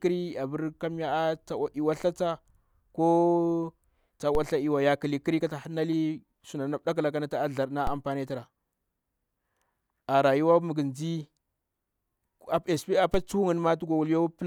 khiri abur aah loltstha tsa ko tsa oltshba iey wa. Ya kli- khiri suna mbdakhilaka na a anfane tura. A rayuwa mighu ndze appatsu ngni